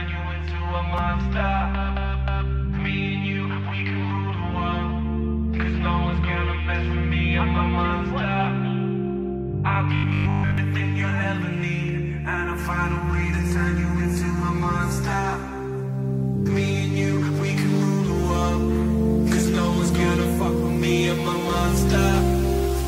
you into a monster. Me and you, we can rule the world. Cause no one's gonna mess with me, I'm a monster. I'll give you everything you'll ever need. And I'll find a way to turn you into a monster. Me and you, we can rule the world. Cause no one's gonna fuck with me, I'm a monster.